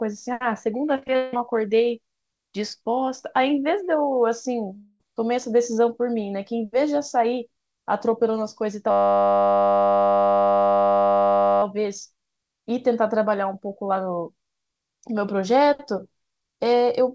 coisa assim, ah, segunda-feira já não acordei disposta. Aí em vez de eu, assim, tomei essa decisão por mim, né, que em vez de eu sair atropelando as coisas e talvez ir tentar trabalhar um pouco lá no, no meu projeto, é, eu,